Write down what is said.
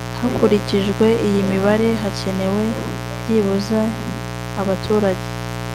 hakurikijwe iyi mibare hakenewe byibuze abaturage